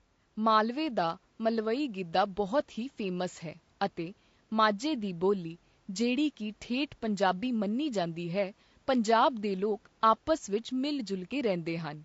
ਮਾਲਵੇ ਦਾ ਮਲਵਈ ਗਿੱਧਾ ਬਹੁਤ ਹੀ ਫੇਮਸ ਹੈ ਅਤੇ ਮਾਝੇ ਦੀ ਬੋਲੀ ਜਿਹੜੀ ਕਿ ਠੇਠ ਪੰਜਾਬੀ ਮੰਨੀ ਜਾਂਦੀ ਹੈ ਪੰਜਾਬ ਦੇ ਲੋਕ ਆਪਸ ਵਿੱਚ ਮਿਲ ਜੁਲ ਕੇ ਰਹਿੰਦੇ ਹੈ।